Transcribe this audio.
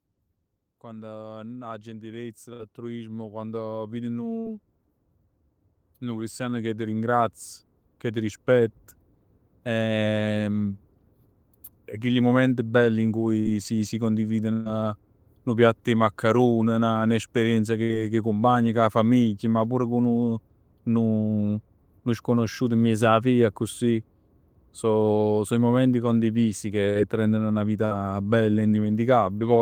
Quando 'a gentilezz, l'altruismo, quando vir nu, nu cristian che ti ringrazia, che ti rispett chilli mument bell in cui si si condividono nu piatt 'e maccarun, 'na, n'esperienza cu 'e cumpagn, cu 'a famiglia. Ma pure cu cu nu sconosciuto miezz 'a via accusì. So so 'e mument condivisi che ti rendono 'a vita bella e indimenticabile. Poi